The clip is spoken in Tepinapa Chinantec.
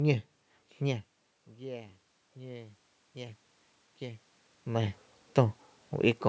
ñó, jñá, giⱥⱥ, jñóó, ‘ñá, kió, ‘nÿ, tü,